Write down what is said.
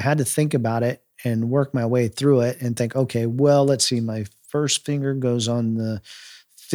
had to think about it and work my way through it and think, okay, well, let's see, my first finger goes on the